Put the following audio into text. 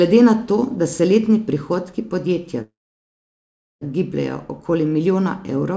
Glede na to da se letni prihodki podjetja gibljejo okoli milijona evrov,